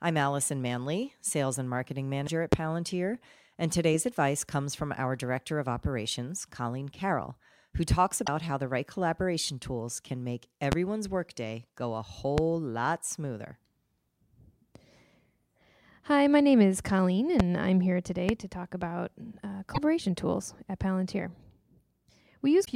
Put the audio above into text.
I'm Allison Manley, Sales and Marketing Manager at Palantir, and today's advice comes from our Director of Operations, Colleen Carroll, who talks about how the right collaboration tools can make everyone's workday go a whole lot smoother. Hi, my name is Colleen, and I'm here today to talk about uh, collaboration tools at Palantir. We use few